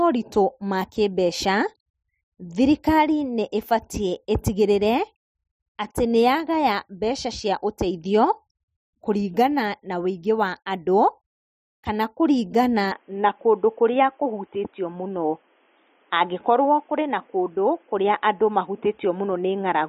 moritũ ma kĩmbeca thirikari nĩĩbatie ĩtigĩrĩre atĩ nĩyagaya mbeca cia ũteithio kũringana na ũingĩ wa andũ kana kũringana na kũndũ kũrĩa kũhutĩtio mũno Angĩkorwo kũrĩ na kũndũ kũrĩa andũ mahutĩtio mũno nĩ ng'aragu